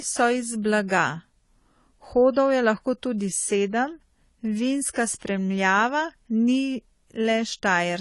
so iz blaga, hodov je lahko tudi sedem, vinska spremljava ni le štajerska.